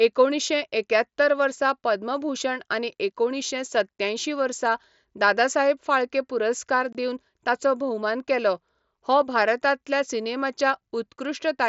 एकोणिशें एक्यात्तर वर्सा पद्मभूषण आनी एकोणिशें सत्यांयशीं वर्सा दादासाहेब फाल्के पुरस्कार दिवन ताचो भोवमान केलो, हो भारतांतल्या सिनेमाच्या उत्कृश्टतायेचो